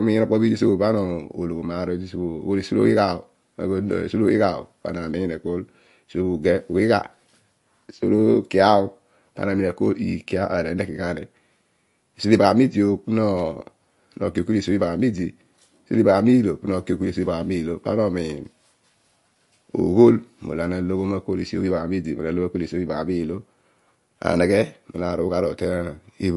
miin aar õ uge tesiopo pana ologhom. ibha oghol ughigha pa ana na miin akol esi õbhõ ughol ughigha. kia pana nuiin akol esio nokighani. esibho iibaghami idi pana omiin. iibaghami iilo punogeh okol iibaghani iilo melo ana alonghom akol iibaghani idi oresi iibaghami ami iilo. aneghe la